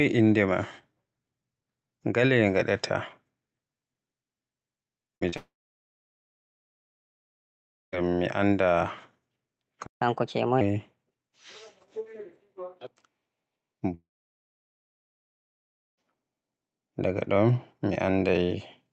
innde maa? Ngale ngatta? Mi ngam mi anndi konko moye, Daga ɗom mi anndai